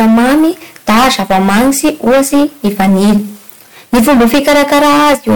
siramamy, da zava-magnitsy ohatsy ny vanily. Ny fomba fikarakara azy io